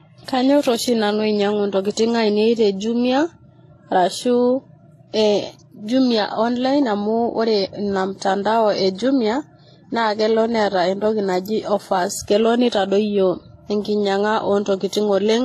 kanyorr oshi nanu ainyiang'u intokiting ainei te jumia arashu ee jumia online amu ore ina mtandao ee jumia naa kelo neeta entoki naji offers kelo nitadoyio enkinyiang'a ontokiting oleng'